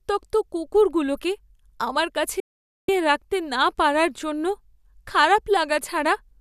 পরিত্যক্ত কুকুরগুলোকে আমার কাছে গিয়ে রাখতে না পারার জন্য খারাপা লাগা ছাড়া